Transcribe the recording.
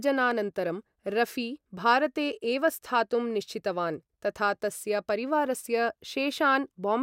रफी भारते एव स्थातुं निश्चितवान्, तथा तस्य परिवारस्य शेषान्